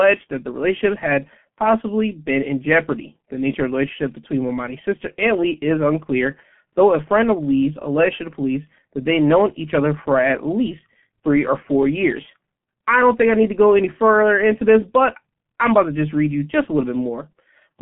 alleged that the relationship had possibly been in jeopardy. The nature of the relationship between Momani's sister and Lee is unclear, though a friend of Lee's alleged to the police that they'd known each other for at least three or four years. I don't think I need to go any further into this, but I'm about to just read you just a little bit more.